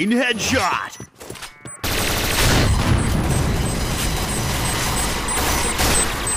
headshot.